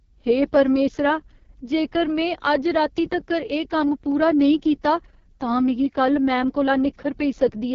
हे परमेसरा, जेकर में अज्ज राती तक्कर एह् कम्म पूरा नेईं कीता, तां मिगी कल्ल मैम कोला निक्खर पेई सकदी